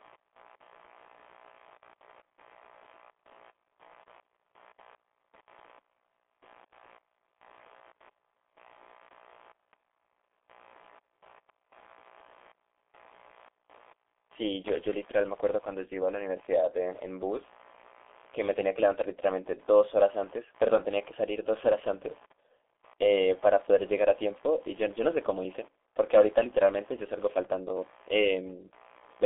Sí, yo, yo literal me acuerdo cuando yo iba a la universidad en, en bus. que me tenía que levantar literalmente dos horas antes, perdón, tenía que salir dos horas antes eh, para poder llegar a tiempo y yo, yo no sé cómo hice, porque ahorita literalmente yo salgo faltando em,